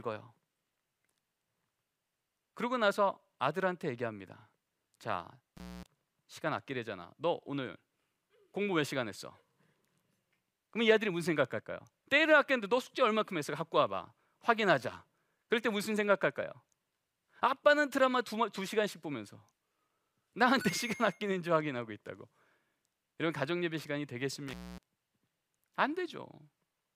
읽어요. 그러고 나서 아들한테 얘기합니다. 자, 시간 아끼래잖아. 너 오늘 공부 몇 시간 했어? 그러면 이 아들이 무슨 생각할까요? 때를 아꼈는데 너 숙제 얼마큼 했어? 갖고 와봐. 확인하자. 그럴 때 무슨 생각할까요? 아빠는 드라마 두, 두 시간씩 보면서 나한테 시간 아끼는지 확인하고 있다고. 이런 가정 예배 시간이 되겠습니까? 안 되죠.